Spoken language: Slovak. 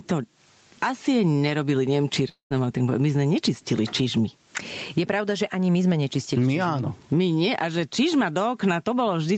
to asi nerobili Nemči na My sme nečistili čižmy. Je pravda, že ani my sme nečistili. My čižmy. áno. My nie. A že čižma do okna, to bolo vždy